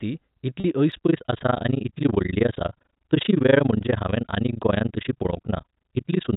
ती, इतली ऐसपैस आसा आनी इतली व्हडली आसा, तशी वॅळ म्हणजे हांवेन आनीक गोंयात तशी पळोंवक ना, इतली